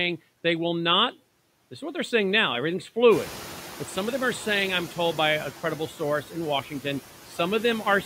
they will not. This is what they're saying now. Everything's fluid. But some of them are saying, I'm told by a credible source in Washington, some of them are